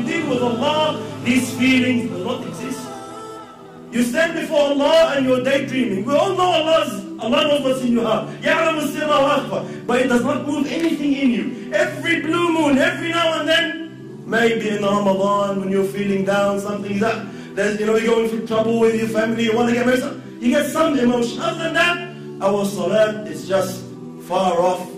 deal with Allah, these feelings do not exist. You stand before Allah and you're daydreaming. We all know Allah's, Allah knows what's in your heart. But it does not move anything in you. Every blue moon, every now and then, maybe in Ramadan when you're feeling down, something that, there's, you know, you're going through trouble with your family, you want to get married, you get some emotion. Other than that, our salat is just far off